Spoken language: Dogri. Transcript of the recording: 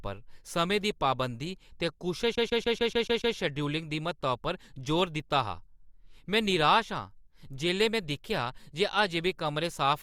उप्पर समें दी पाबंदी ते कुशल शेड्यूलिंग दी म्हत्ता उप्पर जोर दित्ता हा, में निराश आं जिसलै में दिक्खेआ जे अजें बी कमरें साफ